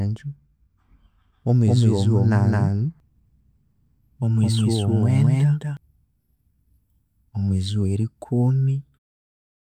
mwezi wo munani, omwezi owmwenda, omwezi we erikumi,